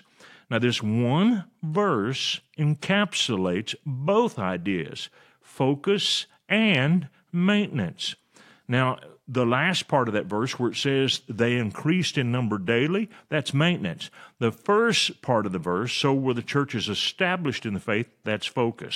Now, this one verse encapsulates both ideas focus and maintenance. Now, the last part of that verse where it says they increased in number daily, that's maintenance. The first part of the verse, so were the churches established in the faith, that's focus.